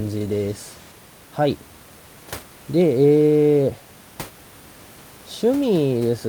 じです。はい。で、えー、趣味です